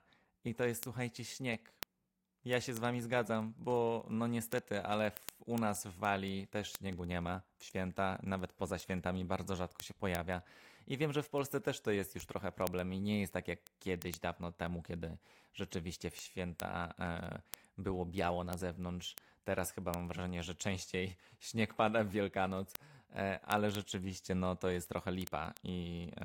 I to jest, słuchajcie, śnieg. Ja się z wami zgadzam, bo no niestety, ale w, u nas w Walii też śniegu nie ma. W święta, nawet poza świętami, bardzo rzadko się pojawia. I wiem, że w Polsce też to jest już trochę problem i nie jest tak jak kiedyś, dawno temu, kiedy rzeczywiście w święta e, było biało na zewnątrz. Teraz chyba mam wrażenie, że częściej śnieg pada w Wielkanoc, e, ale rzeczywiście no to jest trochę lipa i...